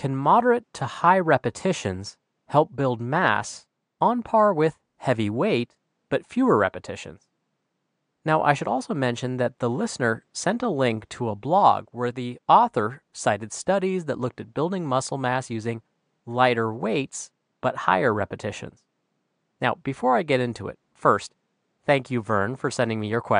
Can moderate to high repetitions help build mass on par with heavy weight, but fewer repetitions? Now, I should also mention that the listener sent a link to a blog where the author cited studies that looked at building muscle mass using lighter weights but higher repetitions. Now, before I get into it, first, thank you, Vern, for sending me your